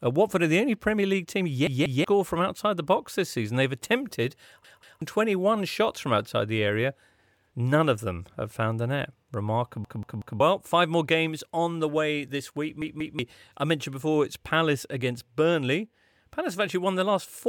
Uh, Watford are the only Premier League team yet to score from outside the box this season. They've attempted 121 shots from outside the area. None of them have found the net. Remarkable. Well, five more games on the way this week. Monday, I mentioned before, it's Palace against Burnley. Palace have actually won the last